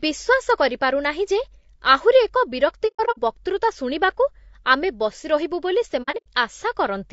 ବିଶ୍ୱାସ କରିପାରୁ ନାହିଁ ଯେ ଆହୁରି ଏକ ବିରକ୍ତିକର ବକ୍ତୃତା ଶୁଣିବାକୁ ଆମେ ବସିରହିବୁ ବୋଲି ସେମାନେ ଆଶା କରନ୍ତି।